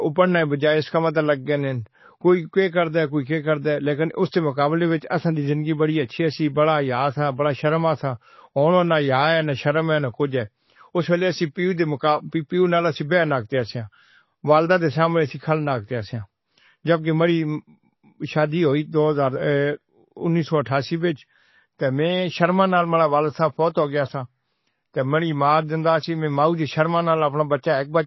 اصل میں گل یہ ہے جی کے پہلے جس آلےپنجا سال پہلے اسسی لوگ جس آلے مطلب ہے کے اسساں پیدا ہویاں یا بڑے ہویاں، اس ویلے مطلب ہے کے سارا کم کات کوئی نہ ہوندا اسساں صرف صبح اٹھاں تے! پہلے سبق پڑھنے جللا ں استو باد واپس آواں، استو بعد چاہ پیواں، چاہ سی باد سکولِ جلدے رواں، سکولِ سی واپس آواں پھر سبکا پھیج چھوڑن۔ اسکو لوں بعد جیڑا اے